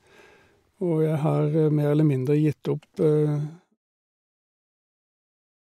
Og jeg har mer eller mindre gitt opp å gjøre noe mer med faget mitt.